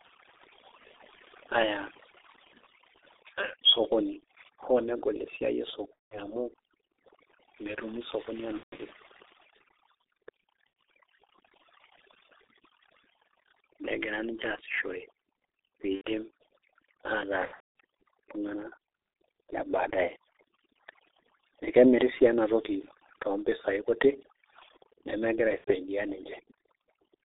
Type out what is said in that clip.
aya osokoni. Hoo negol esiai osokoni amu, metumi sokoni enaake. Negira ninche aasishore pidim ataa iltung'anak le badaye. Ekemiri si enatoki tompisai kutik, nemegira aisaidia ninche.